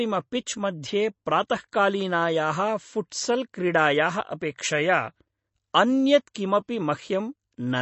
कृत्रिमपिच् मध्ये प्रातःकालीनायाः फ़ुट्सल् क्रीडायाः अपेक्षया अन्यत् किमपि मह्यं न